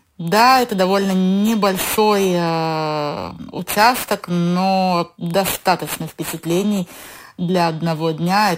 Да, это довольно небольшой а, участок, но достаточно впечатлений для одного дня,